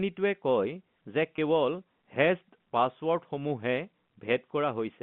কয় যে কেৱল হেচড পাছৱৰ্ডসমূহহে ভেদ কৰা হৈছে।